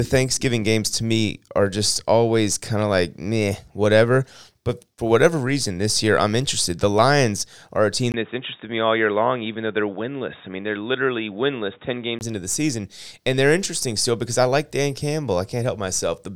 Thanksgiving games to me are just always kind of like meh, whatever. But for whatever reason, this year I'm interested. The Lions are a team that's interested me all year long, even though they're winless. I mean, they're literally winless 10 games into the season, and they're interesting still because I like Dan Campbell. I can't help myself. The